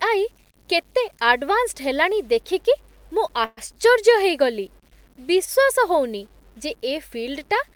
AI. କେତେ advance ହେଲାଣି ଦେଖିକି ମୁଁ ଆଶ୍ଚର୍ଯ୍ୟ ହେଇଗଲି । ବିଶ୍ଵାସ ହଉନି ଯେ ଏ ଫିଲ୍ଡ ଟା